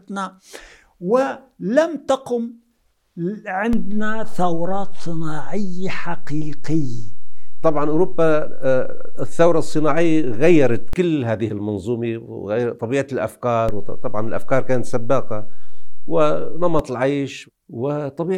ولم تقم عندنا ثورات صناعية حقيقية طبعا اوروبا آه، الثوره الصناعيه غيرت كل هذه المنظومه وغير طبيعه الافكار وطبعا الافكار كانت سباقه ونمط العيش وطبيعه